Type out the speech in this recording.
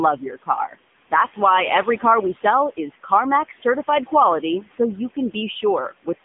love your car. That's why every car we sell is CarMax certified quality so you can be sure with